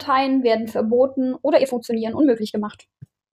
werden verboten oder ihr Funktionieren unmöglich gemacht.